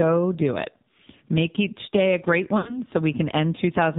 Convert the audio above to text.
go do it. Make each day a great so we can end